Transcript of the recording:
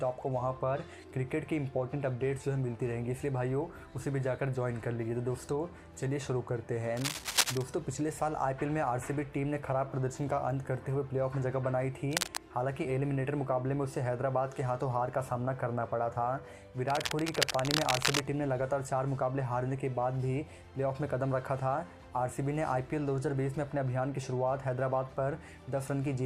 तो आपको वहाँ पर क्रिकेट की इंपॉर्टेंट अपडेट्स जो है मिलती रहेंगी इसलिए भाइयों उसे भी जाकर ज्वाइन कर लीजिए तो दोस्तों चलिए शुरू करते हैं दोस्तों पिछले साल आई में आर टीम ने खराब प्रदर्शन का अंत करते हुए प्लेऑफ में जगह बनाई थी हालांकि एलिमिनेटर मुकाबले में उसे हैदराबाद के हाथों हार का सामना करना पड़ा था विराट कोहली की कप्तानी में आरसीबी टीम ने लगातार चार मुकाबले हारने के बाद भी प्लेऑफ में कदम रखा था आरसीबी ने आईपीएल 2020 में अपने अभियान की शुरुआत हैदराबाद पर 10 रन की जीत